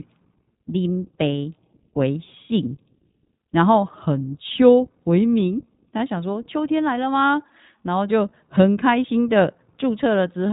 拎杯为姓，然后很秋为名。他想说秋天来了吗？然后就很开心的注册了。之